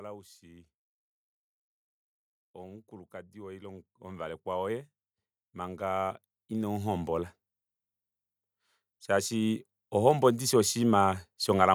ushi omukulukadi woye ile omuvalekwa woye manga inomuhombola shaashi ombo ndishi oshinima shonghalamwenyo